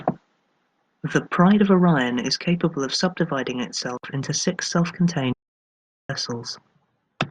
The "Pride of Orion" is capable of subdividing itself into six self-contained vessels.